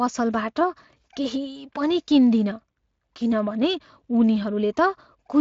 पसलबाट केही पनि किन्दिनँ, किनभने उनीहरूले त